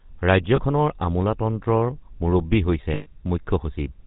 ৰাজ্যখনৰ আমোলাতন্ত্ৰৰ মুৰব্বী হৈছে মুখ্য সচিব।